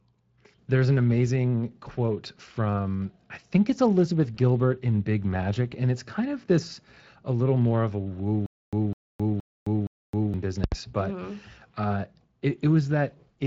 There's an amazing quote from, I think it's Elizabeth Gilbert in Big Magic, and it's kind of this a little more of a woo and business, but mm-hmm. uh, it, it was that